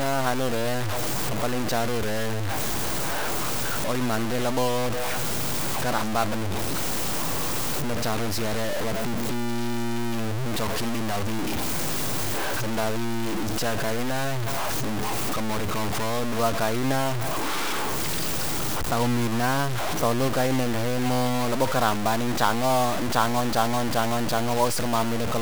hanu re ma paling caru re oi mangge labo karambapa ni na caru sia re wati pi ncokin di ndawi ra ndawi ica kai na kamori komfo dua kaina tau mina tolu kaine nggahi mo labo karamba ni ncango ncango ncango ncango ncango waursa ra mamin de